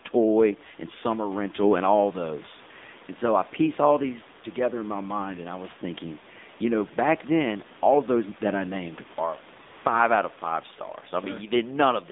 Toy and Summer Rental and all those. And so I piece all these together in my mind, and I was thinking, you know, back then, all of those that I named are five out of five stars. I sure. mean, they, none of